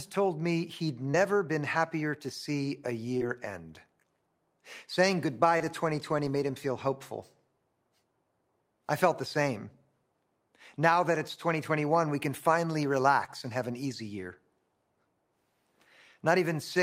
told me he'd never been happier to see a year end. Saying goodbye to 2020 made him feel hopeful. I felt the same. Now that it's 2021, we can finally relax and have an easy year. Not even